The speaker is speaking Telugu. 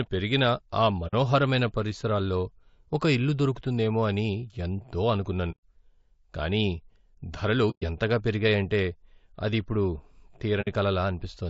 పెరిగిన ఆ మనోహరమైన పరిసరాల్లో ఒక ఇల్లు దొరుకుతుందేమో అని ఎంతో అనుకున్నాను, కానీ ధరలు ఎంతగా పెరిగాయంటే అది ఇప్పుడు తీరని కలలా అనిపిస్తోంది.